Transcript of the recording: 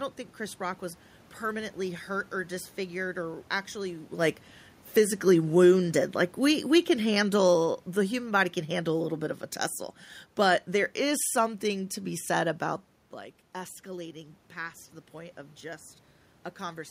don't think Chris Rock was permanently hurt or disfigured or actually like physically wounded. Like we we can handle the human body can handle a little bit of a tussle. But there is something to be said about like escalating past the point of just a